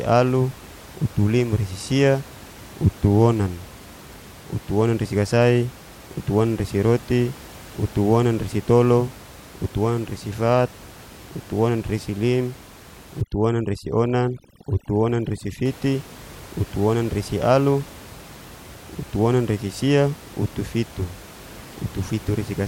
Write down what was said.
utulimrasisia. utuonan, utuonanrsikasai, utuonanrsiroti, utuonanrasitolu, utuonanrasifat, utuonanrasilim, otuonanrasionan, otuonanrasifiti, utuonanrasialu, utuonanrasisia, utufitu. utufitusarikasai,